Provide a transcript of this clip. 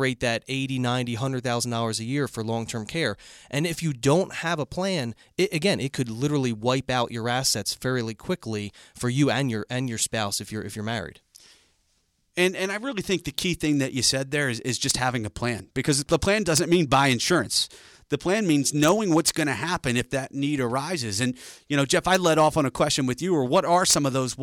that 80, 90, 100,000 dollars a year for long-term care. And if you don't have a plan, it, again, it could literally wipe out your assets fairly quickly for you and your and your spouse if you're if you're married. And and I really think the key thing that you said there is, is just having a plan because the plan doesn't mean buy insurance. The plan means knowing what's going to happen if that need arises. And, you know, Jeff, I led off on a question with you or what are some of those